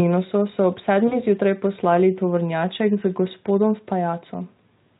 minusu so ob sedmih zjutraj poslali tovornjaček z gospodom v pajacu.